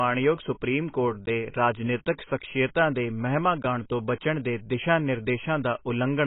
ਮਾਣਯੋਗ supreme court ਦੇ ਰਾਜਨੀਤਕ ਸਖ਼ਸੀਅਤਾਂ ਦੇ ਮਹਿਮਾਗਾਨ ਤੋਂ ਬਚਣ ਦੇ ਦਿਸ਼ਾ ਨਿਰਦੇਸ਼ਾਂ ਦਾ ਉਲੰਘਣ